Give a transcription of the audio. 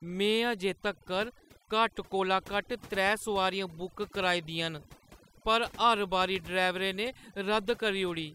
मैं अजें तक्कर घट्ट कोला घट्ट त्रै सोआरियां बुक कराई दियां न, पर हर बारी ड्राइवरै ने रद्द करी ओड़ी।